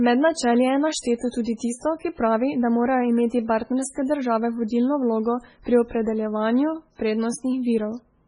Med načeli je našteto tudi tisto, ki pravi, da morajo imeti partnerske države vodilno vlogo pri opredeljevanju prednostnih virov.